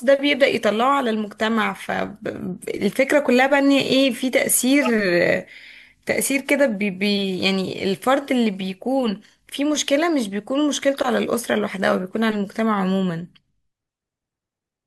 ده بيبدأ يطلعه على المجتمع فالفكرة كلها بقى ان ايه في تأثير تأثير كده بي بي يعني الفرد اللي بيكون في مشكلة مش بيكون مشكلته على الأسرة لوحدها وبيكون على المجتمع عموما